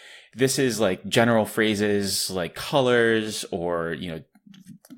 this is like general phrases like colors or you know